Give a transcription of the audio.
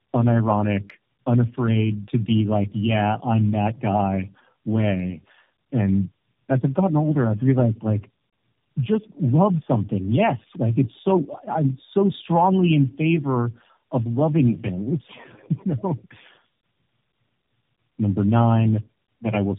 unironic, unafraid to be like, yeah, I'm that guy way. And as I've gotten older, I've realized like, just love something. Yes. Like it's so, I'm so strongly in favor of loving things, you know. Number nine, that I will